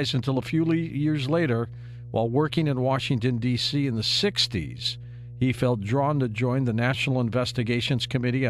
until a few years later, while working in Washington, D.C. in the 60s, he felt drawn to join the National Investigations Committee